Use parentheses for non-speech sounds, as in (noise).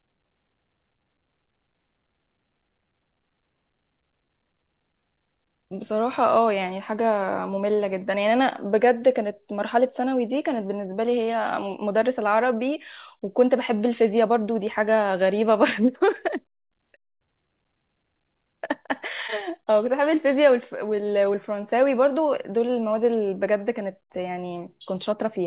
بصراحه اه يعني حاجه ممله جدا يعني انا بجد كانت مرحله ثانوي دي كانت بالنسبه لي هي م- مدرس العربي وكنت بحب الفيزياء برضو دي حاجه غريبه برضو (laughs) اه كنت بحب الفيزياء والف... وال... والفرنساوي برضو دول المواد اللي بجد كانت يعني كنت شاطره فيها